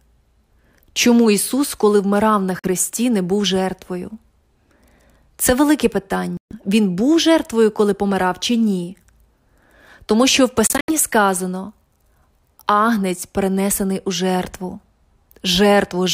чому Ісус, коли вмирав на Христі, не був жертвою? Це велике питання. Він був жертвою, коли помирав, чи ні? Тому що в Писанні сказано: агнець перенесений у жертву, жертву,